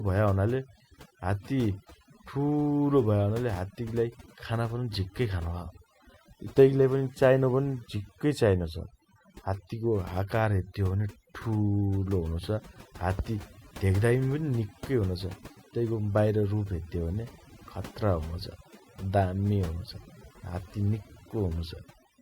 भया हुनाले, हात्ति ठूलो भया हुनाले हात्तिगीलाई खाना पन झिक्कै खानो छ । तैगिलाई चाहिनो पनि झिक्कै चाहिनोछ । हात्तिको आकार हेद्देहो भने ठूलो हुनो छ । हात्ति धेग्दाई पनि निक्कै हुनो छ । तैको बाहिर रुप हेद्दे हो भने खत्रा हुनो छ । दामी हुनो छ । हात्ति निक्को हुनो छ ।